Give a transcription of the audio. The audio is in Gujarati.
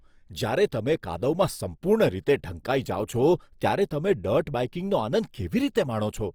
જ્યારે તમે કાદવમાં સંપૂર્ણ રીતે ઢંકાઇ જાઓ છો ત્યારે તમે ડર્ટ બાઇકિંગનો આનંદ કેવી રીતે માણો છો?